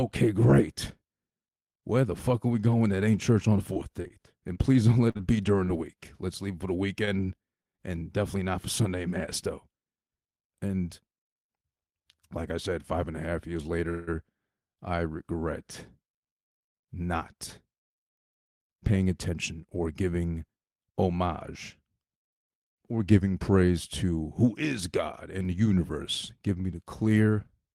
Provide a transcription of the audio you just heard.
Okay, great. Where the fuck are we going that ain't church on the fourth date? And please don't let it be during the week. Let's leave for the weekend and definitely not for Sunday Mass, though. And like I said, five and a half years later, I regret not paying attention or giving homage or giving praise to who is God and the universe. Give me the clear